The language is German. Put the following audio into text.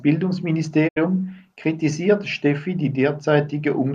Bildungsministerium kritisiert Steffi die derzeitige